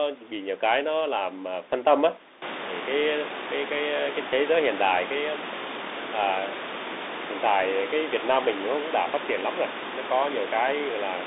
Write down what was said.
bị nhiều cái nó làm à, phân tâm á thì cái cái cái cái thế giới hiện đại cái à, hiện tại cái Việt Nam mình nó cũng đã phát triển lắm rồi nó có nhiều cái gọi là